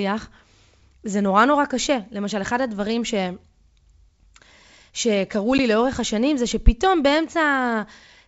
מצליח, זה נורא נורא קשה. למשל, אחד הדברים שהם... שקרו לי לאורך השנים זה שפתאום באמצע...